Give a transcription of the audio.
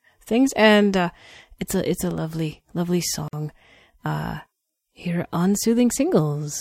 things, and uh, it's a it's a lovely lovely song. Uh, here on Soothing Singles.